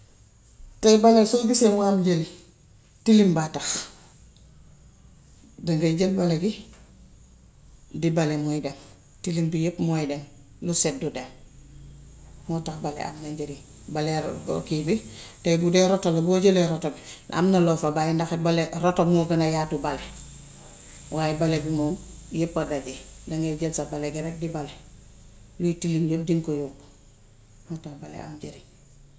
Tey bale soo gisee mu am njëriñ, tilim baa tax. Dangay jël bale bi di bale muy dem, tilim bi yépp mooy dem. Lu set du dem. Moo tax bale amna njarin. Bale kii bi. Tay bu dee rato la, boo jëlee rato bi am na loo fay bàyyi ndax rato moo gën a yaatu bale waaye bale bi moom yépp a daje. Dangay jël sa bale gi rekk di bale. Liy tilim yépp diŋ ko yóbbu. Moo tax bale am njariñ.